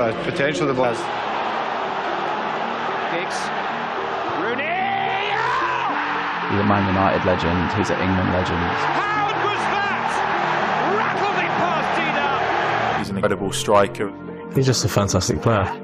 what potential the boy has. Dix. Rooney! Oh! He's a Man United legend, he's an England legend. incredible striker. He's just a fantastic player.